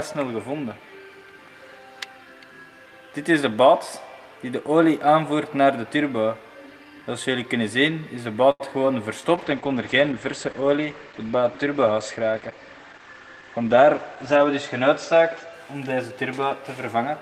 snel gevonden. Dit is de baat die de olie aanvoert naar de turbo. Zoals jullie kunnen zien is de bout gewoon verstopt en kon er geen verse olie tot bij het turbohuis geraken. Vandaar zijn we dus genoodzaakt om deze turbo te vervangen.